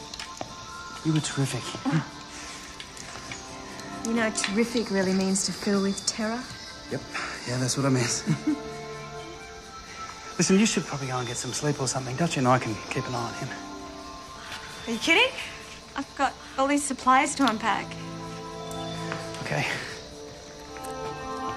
you were terrific. You know, terrific really means to fill with terror. Yep. Yeah, that's what I meant. Listen, you should probably go and get some sleep or something. Dutch and I can keep an eye on him. Are you kidding? I've got all these supplies to unpack. Okay.